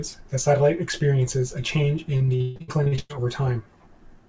the satellite experiences a change in the inclination over time.